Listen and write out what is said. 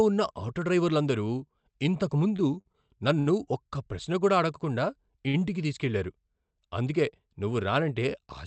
ఉన్న ఆటోడ్రైవర్లందరూ ఇంతకు ముందు నన్ను ఒక్క ప్రశ్న కూడా అడగకుండా ఇంటికి తీసుకెళ్లారు, అందుకే నువ్వు రానంటే